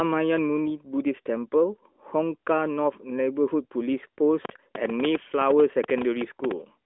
Uttamayanmuni Buddhist Temple Hong Kah North Neighbourhood Police Post and Mayflower Secondary School